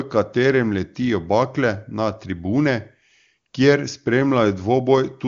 katerem letijo bakle na tribune, kjer spremljajo dvoboj